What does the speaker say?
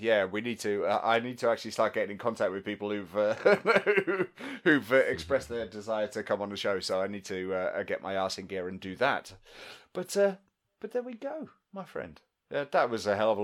yeah. We need to. Uh, I need to actually start getting in contact with people who've uh, who've uh, expressed their desire to come on the show. So I need to uh, uh, get my ass in gear and do that. But uh, but there we go, my friend. that was a hell of a